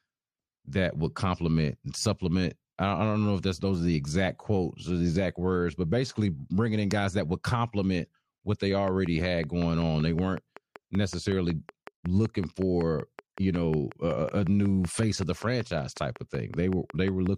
that would complement and supplement. I don't, I don't know if that's those are the exact quotes or the exact words, but basically bringing in guys that would complement what they already had going on. They weren't necessarily looking for you know uh, a new face of the franchise type of thing. They were they were looking